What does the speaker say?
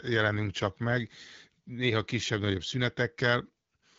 jelenünk csak meg, néha kisebb-nagyobb szünetekkel,